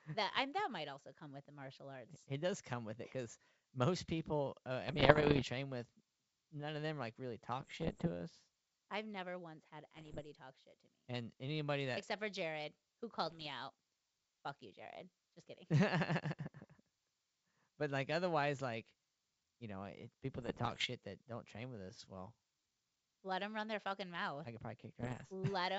that I'm that might also come with the martial arts. It does come with it because most people, uh, I mean, everybody we train with, none of them like really talk shit to us. I've never once had anybody talk shit to me, and anybody that except for Jared, who called me out. Fuck you, Jared. Just kidding. But like otherwise, like you know, it's people that talk shit that don't train with us. Well, let them run their fucking mouth. I could probably kick their ass. let